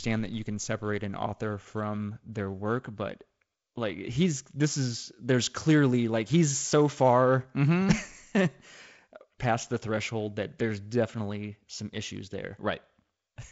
understand that you can separate an author from their work, but like he's this is there's clearly like he's so far mm-hmm. past the threshold that there's definitely some issues there. Right.